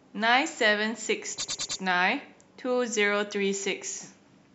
nine seven six nine two zero three six